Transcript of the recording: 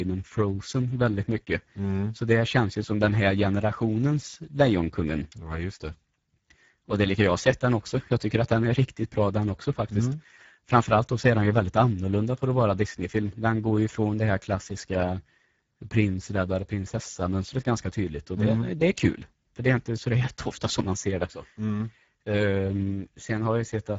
filmen Frozen väldigt mycket. Mm. Så det känns ju som den här generationens Lejonkungen. Ja, just det. Och det är lika jag har sett den också. Jag tycker att den är riktigt bra den också faktiskt. Mm. Framförallt då så är den ju väldigt annorlunda för att vara Disney-film. Den går ju från det här klassiska prins, räddare, prinsessa-mönstret ganska tydligt och det, mm. det är kul. För det är inte så det är jätteofta som man ser det också. Mm. Um, sen har jag sett